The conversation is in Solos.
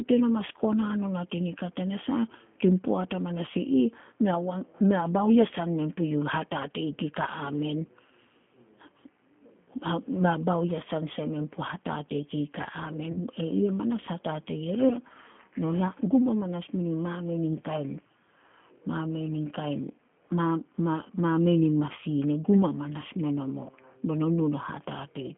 teno mas konan ona tin nika tanasah tin poat amanas i ih, mei mei baoyesan men puyuh hatatei kei ka amen. Mei an baoyesan sai puo hatatei kei ka amen. He ih amanas, hatatei ire nona gum hamanas me nin mamein in kain- mamein in kain mamein in masiin e gum hamanas me nomo, be no nu no hatatei